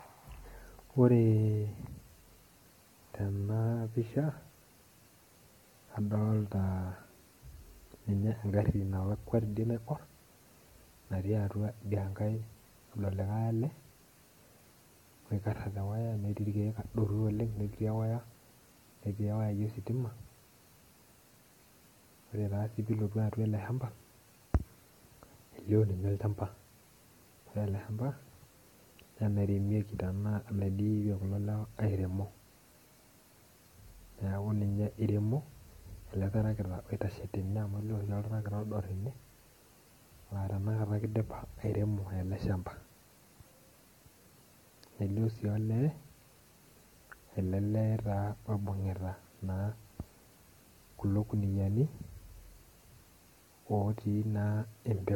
Ore tena pisha adolta ninye engarri nalakua naiborr natii atua lido likae ale oikarra tewaya netii irkeek adoru oleng' entii ewaya netii wayai ositima ore taa sii pee ilotu atua ele shamba elio ninye olchamba ore ele shamba enaidipie naa ilewa airemo neeku ninye iremo ele tarakita oitashe tene amu elioo siinye oltarakita odo tene laa tanakata ake idipa airemo ele shamba